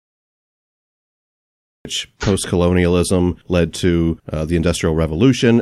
led which post colonialism led to uh, the Industrial Revolution,